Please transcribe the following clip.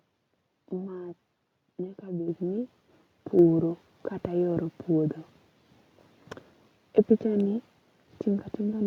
manyaka bed ni puro kata yoro puodho. E pichani tingatinga